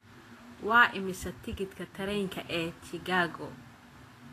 Waa imisa tigidhka tareenka ee Chicago?